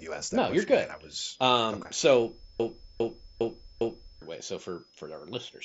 you ask that. No, you're good. I was um okay. so way. So for for our listeners